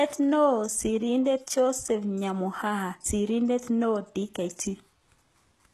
neoo Sirindet Joseph Nyamuhanga. Sirindet neoo-Dkt